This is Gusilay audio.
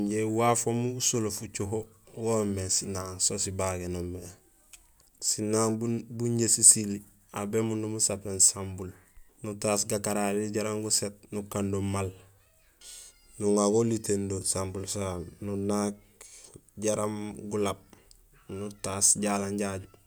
Injé wafoom usolee fucoho wo woomé sinaaŋ; so sibagénoom mé; sinaaŋ bu inja sisili aw bémundum usapéén sambun nutaas gakarari jaraam gusét nukando maal nuŋa go ulitéén do sambun sasu nunak jaraam gulaab nuataas jalang jaju